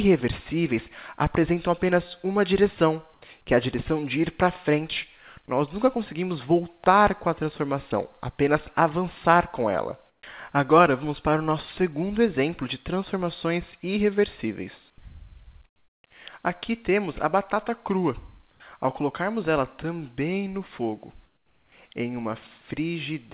irreversíveis apresentam apenas uma direção, que é a direção de ir para frente, nós nunca conseguimos voltar com a transformação, apenas avançar com ela. Agora vamos para o nosso segundo exemplo de transformações irreversíveis. Aqui temos a batata crua. Ao colocarmos ela também no fogo, em uma frigideira